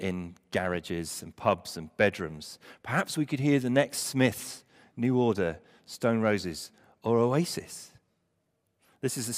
in garages and pubs and bedrooms. Perhaps we could hear the next Smiths, New Order, Stone Roses, or Oasis. This is a